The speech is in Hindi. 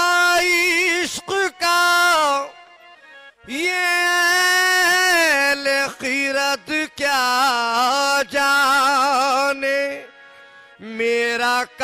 इश्क का ये खीरत क्या जा मेरा